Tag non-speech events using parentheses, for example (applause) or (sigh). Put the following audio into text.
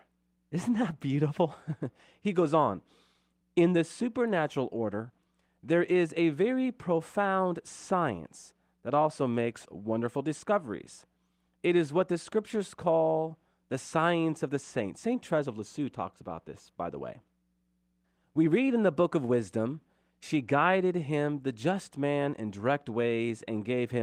Isn't that beautiful? (laughs) he goes on In the supernatural order, there is a very profound science that also makes wonderful discoveries. It is what the scriptures call the science of the saints. St. Saint Therese of Lisieux talks about this, by the way. We read in the Book of Wisdom, she guided him, the just man, in direct ways and gave